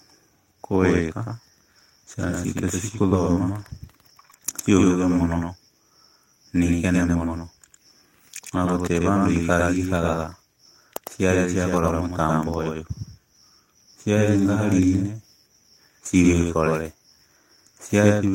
kũwĩka, ciana ciitũ cigũthoma, ciũhĩge mũno. Na ikene mũno. Na gũtirĩ handũ ikagiĩkaga ciakora mũtambo ũyũ. Ciathiĩ ngari-inĩ, ciũkore. Ciathiĩ